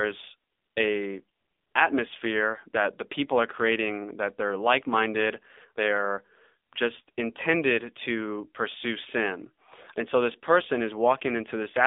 there's a atmosphere that the people are creating that they're like-minded, they're just intended to pursue sin. And so this person is walking into this